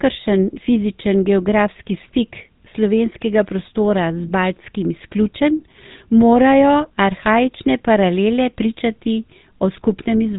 vsakršen fizičen geografski stik slovenskega prostora z baltskim izključen, morajo arhaične paralele pričati o skupnem